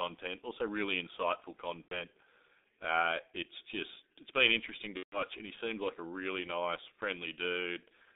content, also really insightful content. Uh, it's just it's been interesting to watch, and he seems like a really nice, friendly dude.